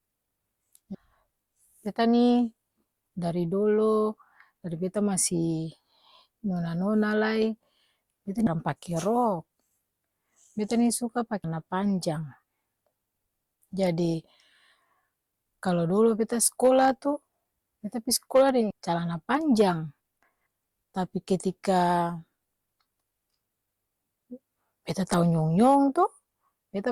beta ni dari dolo, dari beta masi nona-nona lai, beta jarang pake rok, beta ni suka pake calana panjang, jadi, kalo dolo beta s'kola tu, beta pi s'kola deng calana panjang, tapi ketika beta tau nyong-nyong to, beta